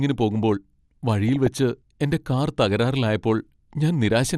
പോകുമ്പോൾ വഴിയിൽ വച്ച് എന്റെ കാർ തകരാറിലായപ്പോൾ ഞാൻ നിരാശനായി.